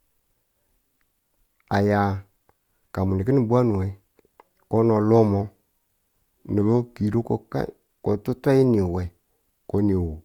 aya ka mun ki̱ning bwanu nge kono lo mo nubu ki yidu ko kan ko ti ti̱twai niwu we ko ne wu